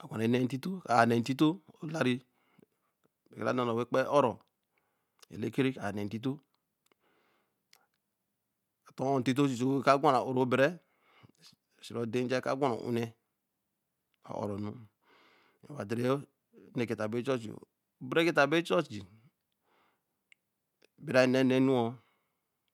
gwaru nɛɛ ntito mga' a nsɛ ntito ɔlare, kara na nɔ̃ we kpɔ ɔrɔ lekere mga'a nɛɛ ntito Mgatɔ̃. ntito chuchuu kagwa oro- bɛrɛ̃, msirāade nja, ɛkagwa o’ unɛ a'ara once. Ade rɔ nne geta'bo echɔɔchi, bɛrɛ egeta boe echɔɔchi bdra nnɛ nnenuɔ̃ɔ,